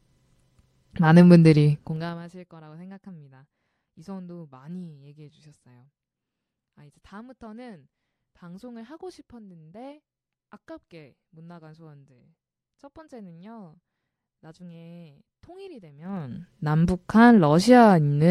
많은 분들이 공감하실 거라고 생각합니다. 이 소원도 많이 얘기해 주셨어요. 아, 이제 다음부터는 방송을 하고 싶었는데 아깝게 못 나간 소원들. 첫 번째는요, 나중에 통일이 되면 남북한 러시아 에 있는